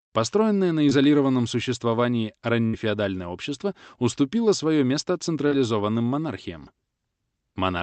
построенное на изолированном существовании раннефеодальное общество уступило свое место централизованным монархиям. Монархии